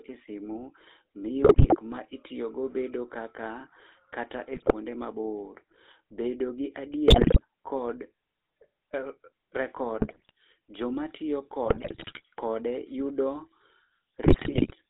e simu, miyo gik ma itiyogo bedo kaka , kata e kuonde mabor. Bedo gi adier kod record . Jomatiyo kod kode yudo receipt